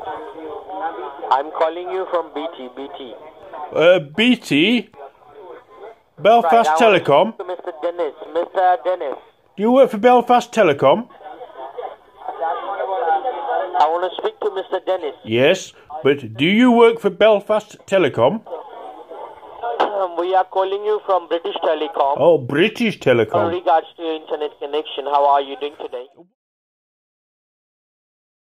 I'm calling you from BT, BT. Uh, BT? Belfast right, Telecom. Mr. Dennis. Mr. Dennis. Do you work for Belfast Telecom? I want to speak to Mr. Dennis. Yes, but do you work for Belfast Telecom? Um, we are calling you from British Telecom. Oh, British Telecom. In regards to your internet connection, how are you doing today? Why aren't you calling me from a BT